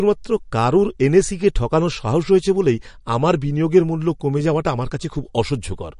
শুধুমাত্র কারুর এনএসইকে ঠকানোর সাহস হয়েছে বলেই আমার বিনিয়োগের মূল্য কমে যাওয়াটা আমার কাছে খুব অসহ্যকর।